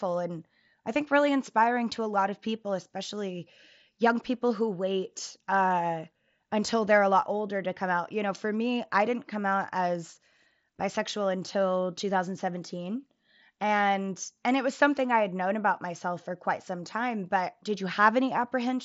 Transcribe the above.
and I think really inspiring to a lot of people, especially young people who wait uh, until they're a lot older to come out. You know, for me, I didn't come out as bisexual until 2017 and and it was something i had known about myself for quite some time but did you have any apprehensions